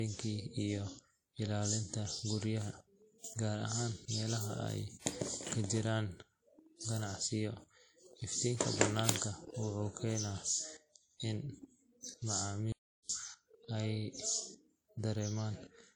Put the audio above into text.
habeenkii iyo ilaalinta guryaha. Gaar ahaan meelaha ay ka jiraan ganacsiyo, iftiinka bannaanka wuxuu keenaa in macaamiishu ay dareemaan